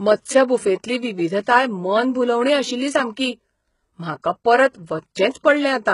मत्स्य बुफेंतली विविधताय मन भुलोवणी आशिल्ली सामकी! म्हाका परत वचचेंच पडलें आतां.